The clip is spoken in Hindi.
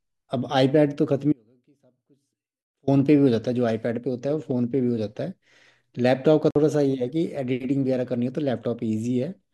अब आईपैड तो खत्म ही फ़ोन पे भी हो जाता है जो आईपैड पे होता है वो फ़ोन पे भी हो जाता है लैपटॉप का थोड़ा सा ये है कि एडिटिंग वगैरह करनी हो तो लैपटॉप इजी है